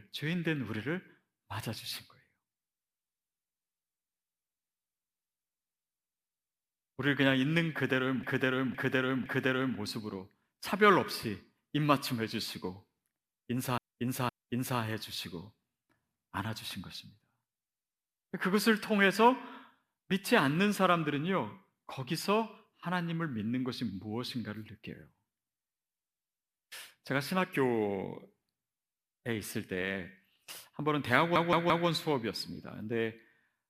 죄인된 우리를 맞아주신 거예요. 우리를 그냥 있는 그대로의 모습으로 차별 없이 입맞춤 해주시고 인사해 주시고 안아주신 것입니다. 그것을 통해서 믿지 않는 사람들은요, 거기서 하나님을 믿는 것이 무엇인가를 느껴요. 제가 신학교에 있을 때한 번은 대학원 수업이었습니다. 근데